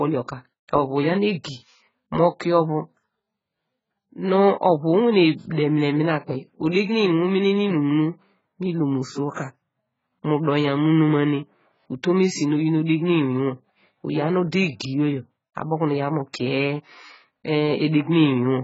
yor ka, ovu eyan nu egi ma kụ ovu, nu ovu owane denunen mina kpe odegne omenen nu lnum nu mi tomosuwor ka, mu doinya, mu nomane utom esi nu oyin odegne lnwin wor. uyaw nu ode egi yor yor abo okunu uya mu kie edegne lnwinwo